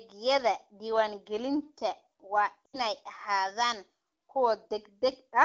Adeegyada diiwaangelinta waa inay ahaadaan kuwo degdeg